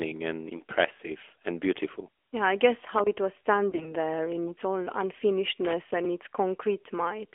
and impressive and beautiful. Yeah, I guess how it was standing there in its all unfinishedness and its concrete might.